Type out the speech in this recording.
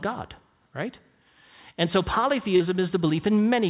God, right? And so polytheism is the belief in many